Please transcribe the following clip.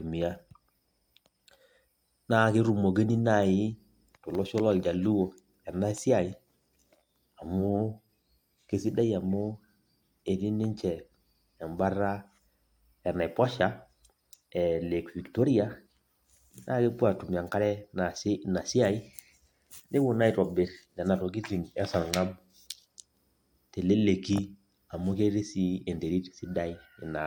autumia. Naa ketumokini nai tolosho loljaluo enasiai, amu, kesidai amu ketii ninche embata enaiposha e lake Victoria, nakepuo atum enkare naasie inasiai, nepuo naa aitobir nena tokiting esarng'ab teleleki amu ketii si enterit sidai